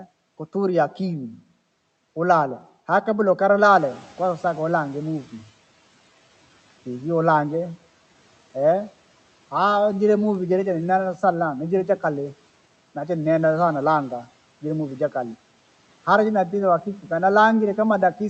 kuturya akiri. Ulale haa kabla ukaree lala kwanza woosaka ulange muvii, tv ulange, haa wojira muuvi jira jee nala salama nijira jakale. Najee neenda sana langa jira muuvi jakale, hara jeirya tizo wakikaa, kaa nalangire kama dakika